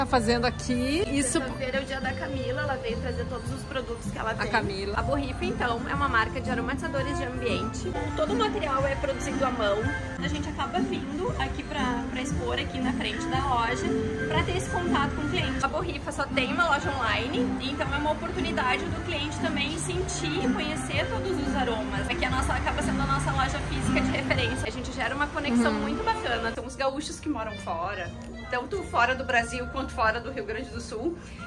fazendo aqui. Isso. Sexta-feira é o dia da Camila, ela veio trazer todos os produtos que ela tem. A Camila. A Borrifa, então, é uma marca de aromatizadores de ambiente. Todo o material é produzido à mão. A gente acaba vindo aqui para expor aqui na frente da loja para ter esse contato com o cliente. A Borrifa só tem uma loja online, então é uma oportunidade do cliente também sentir e conhecer todos os aromas nossa loja física de referência. A gente gera uma conexão uhum. muito bacana. São os gaúchos que moram fora, tanto fora do Brasil quanto fora do Rio Grande do Sul.